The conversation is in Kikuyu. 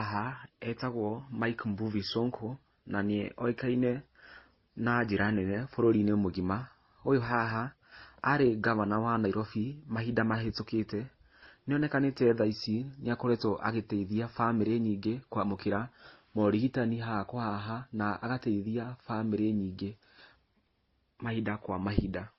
haha, etagwo Mike Mbuvi Sonko, na nĩ oĩkaine na njĩra nene bũrũri-inĩ mũgima. Ũyũ haha, arĩ ngavana wa Nairobi mahinda mahetũkĩte, nĩ onekanĩte thaa ici nĩ akoretwo agĩteithia bamĩrĩ nyingĩ kwamũkĩra morigitani haha kwa haha, na agateithia bamĩrĩ nyingĩ mahinda kwa mahinda.